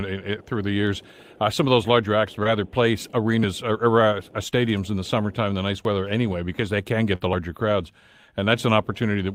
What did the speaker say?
and, and, through the years, uh, some of those larger acts rather place arenas or, or uh, uh stadiums in the summertime in the nice weather anyway because they can get the larger crowds. And that's an opportunity that